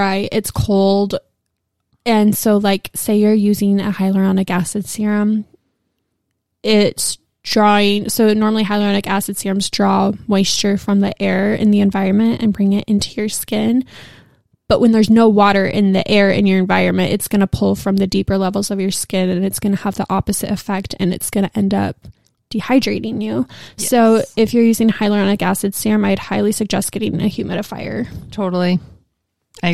dry, it's cold, and so, like, say you're using a hyaluronic acid serum, it's drawing. So, normally, hyaluronic acid serums draw moisture from the air in the environment and bring it into your skin. But when there's no water in the air in your environment, it's going to pull from the deeper levels of your skin and it's going to have the opposite effect and it's going to end up dehydrating you. Yes. So, if you're using hyaluronic acid serum, I'd highly suggest getting a humidifier. Totally. I